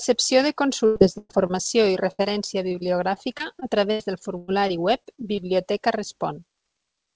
Recepció de consultes d'informació i referència bibliogràfica a través del formulari web «Biblioteca respon».